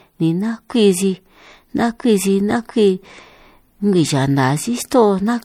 ni nakwi sij nakwi sij nakwi ngwii xana sí sto'oo nakwi